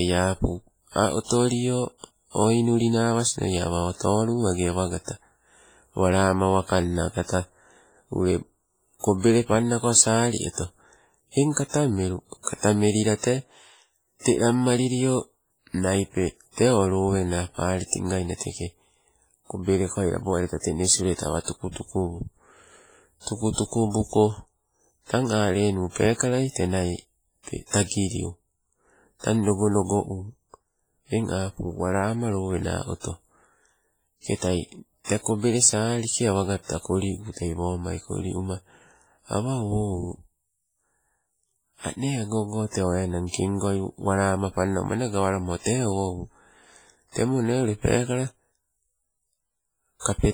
tei apu ah atolio o inuli nawasno, awa oh tolulu awagata walama wakana akata ule kobele pannako sali oto, eng kata melu. Kata melila te, te lammalilio, naipe teo lowena paleti ngainna teke, kobelekoi labo aleta te nes uleta awa, tuku tukubu, tuku tukubuko tang alenu pekala te naipe tagiliu tang nogonogo u. Eng apu walama lowena ah oto teketai te kobele salike awa gapta koliu tei womai koliu ma awa ohu ane ago go te o enang kangoi panna oma gawalama te ou temo ne ule peka, kapeta